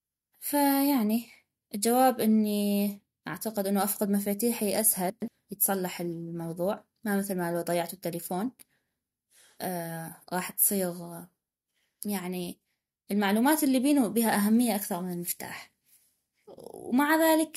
ف<> يعني الجواب اني اعتقد اني افقد مفيتيحي أسهل يتصلح الموضوع ما مثل ما لو ضيعتو التلفون غاح تصيغ <> يعني المعلومات الي بينو بيها أهمية اكثغ من المفتاح ومع ذالك